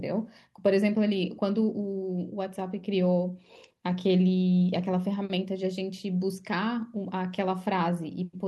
entendeu? Por exemplo, ali, quando o WhatsApp criou aquele, aquela ferramenta de a gente buscar um- aquela frase e